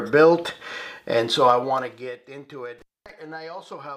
built. And so I want to get into it, and I also have